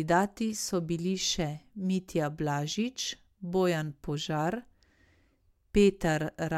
kandidati so bili še Mitja Blažič, Bojan Požar, Petar